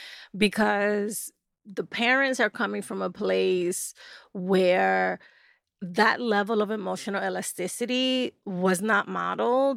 because the parents are coming from a place where that level of emotional elasticity was not modeled